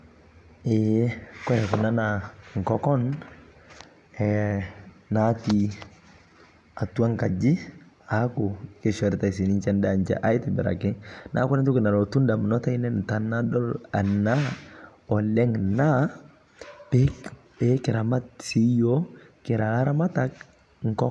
Eeh kore kuna naa nkokon natii atua nkajii aaku keishoritai sii ninshe ndaa enche aitibbiraki naaku kore ntoki nalotu ndamunot ainen tanadol anaa oleng' naa piikiramat sii yoo kira laramatak nkokon